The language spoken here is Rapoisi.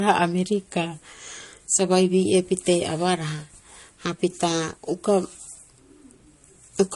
Abirikaa, sa bai bii'eepitee abaraha. Hapita uka,